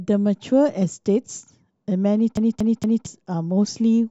the mature estates amenities are mostly